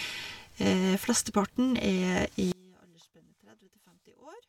Flesteparten er i aldersspennet tredve til femti år.